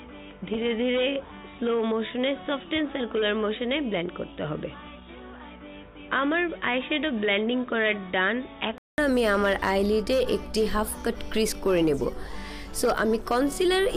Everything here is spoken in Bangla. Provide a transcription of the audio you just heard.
ধীরে ধীরে স্লো মোশনে সফট অ্যান্ড সার্কুলার মোশনে ব্ল্যান্ড করতে হবে আমার আইশ্যাডো ব্ল্যান্ডিং করার ডান এখন আমি আমার আইলিডে একটি হাফ কাট ক্রিস করে নেব সো আমি কনসিলার